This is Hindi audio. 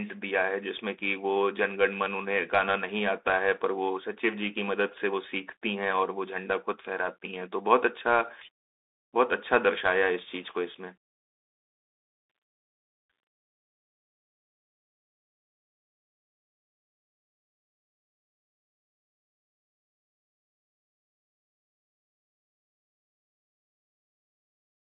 दिया है जिसमें कि वो जनगण मन उन्हें गाना नहीं आता है पर वो सचिव जी की मदद से वो सीखती हैं और वो झंडा खुद फहराती हैं तो बहुत अच्छा बहुत अच्छा दर्शाया इस चीज को इसमें